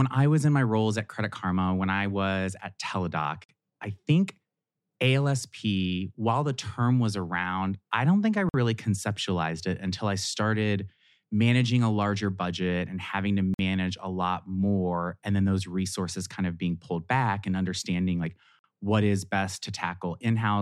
when I was in my roles at Credit Karma, when I was at Teladoc, I think ALSP, while the term was around, I don't think I really conceptualized it until I started managing a larger budget and having to manage a lot more and then those resources kind of being pulled back and understanding like what is best to tackle in-house